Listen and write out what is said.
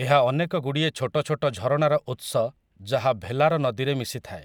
ଏହା ଅନେକ ଗୁଡ଼ିଏ ଛୋଟ ଛୋଟ ଝରଣାର ଉତ୍ସ ଯାହା ଭେଲାର ନଦୀରେ ମିଶିଥାଏ ।